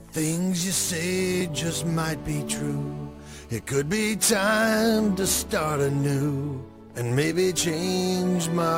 things you say just might be true. It could be time to start anew and maybe change my